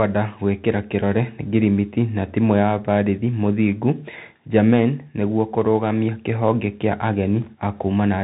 Ruanda gũĩkĩra kĩrore ngirimiti na timu ya Barithi Mũthingu Njamein nĩguo kũrũgamia kĩhonge kĩa ageni a kuuma